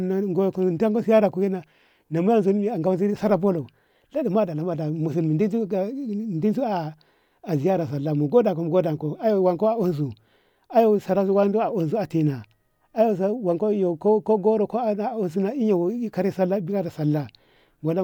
gona gonka ziyara ko weinan akan waziri sara ballau sai madalla madalla musulmi dinsu ziyara ma sallah mu godanko mu godanko ae wanko ma unzu ae saransu wankau ma unzu a tina ae wanka ma ko gaura kare ma sallah biya ga sallah mu